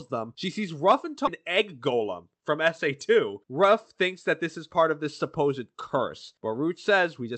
them, she sees Rough and Tumble an egg golem from SA2. Ruff thinks that this is part of this supposed curse, but Root says we just